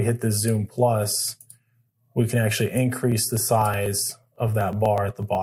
hit the zoom plus, we can actually increase the size of that bar at the